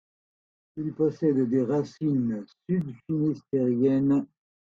Il possède des racines sud-finistériennes,